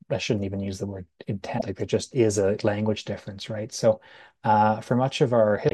I shouldn't even use the word intense, like there just is a language difference, right? So uh, for much of our like